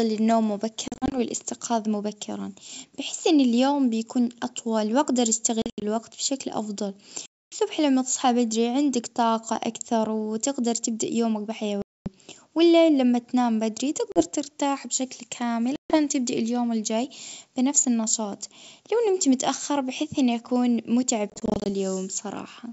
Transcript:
النوم المتأخر اه والنهوض متأخر، الليل عندي وجت الإبداع والتفكير.